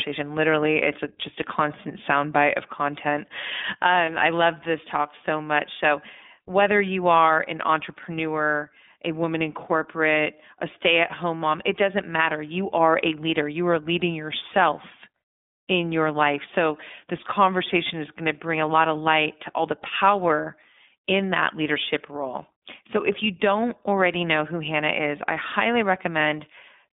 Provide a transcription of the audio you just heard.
conversation. Literally, it's a, just a constant soundbite of content. Um, I love this talk so much. So, whether you are an entrepreneur, a woman in corporate, a stay at home mom. It doesn't matter. You are a leader, you are leading yourself in your life. So, this conversation is going to bring a lot of light to all the power in that leadership role. So, if you don't already know who Hannah is, I highly recommend